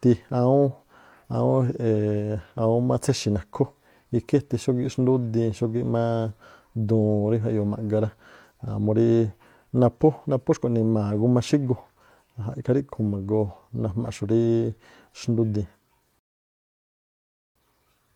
awúún e̱e̱e̱ awúún má tséxi̱ nakhú ikhí eti̱ xógíꞌ xndúdíín xógíꞌ máá duun rí jaꞌyoo ma̱ꞌga murí naphú naphú xkuaꞌnii jma̱a guma xígu̱, ikhaa ríꞌkhu̱ ma̱goo najmaꞌ xurí ndúdiin.